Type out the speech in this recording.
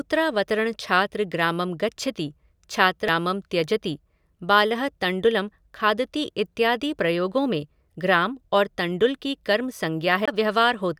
सूत्रावतरण छात्र ग्रामं गच्छति, छात्रः ग्रामं त्यजति, बालः तण्डुलं खादति इत्यादि प्रयोगों में ग्राम और तण्डुल की कर्म संज्ञा व्यवहार होता